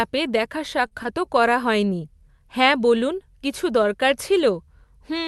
চাপে দেখা সাক্ষাৎও করা হয়নি, হ্যাঁ বলুন, কিছু দরকার ছিল? হুম